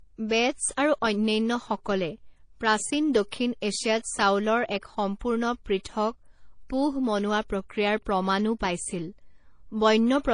batch আৰু অন্যান্যসকলে প্ৰাচীন দক্ষিণ এছিয়াত চাউলৰ এক সম্পূৰ্ণ পৃথক পোহ মনোৱা প্ৰক্ৰিয়াৰ প্ৰমাণও পাইছিল বন্য